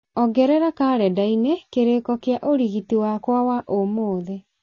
ongerera karenda-inĩ kĩrĩko kia ũrigiti wakwa wa ũmũthĩ